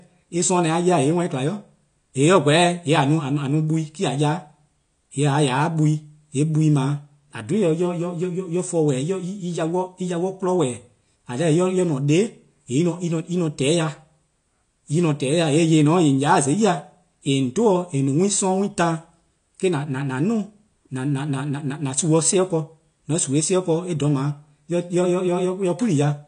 eh 'sororn' ne-a 'ye-a :kma 'i, :yee' :mor eh :gweh :yee' :a no buo+ :me-: :a ya 'de, :yaa' :mor :a 'ya 'de buo'+, :yee' buo'+ :dao' :a dhe-ih dih en 'ye :forn :wehbeh: en yau 'ye 'klon :wehbeh:, :mor en :ne :bele' :yee' en :ne :tehehehn: dih, :mor en :ne :tehehehn: dih :yee' :yeh :"on ;ya-a 'de :zai', :en :on dhe-a dih :en no-a 'we 'sororn', 'we taan :me-: :an 'duo:-', :an sun 'o sobu' ken-dih, :mor :on sun-or 'o sobu' ken-dih, eh :dha 'o :mor 'do 'kei-dih dih,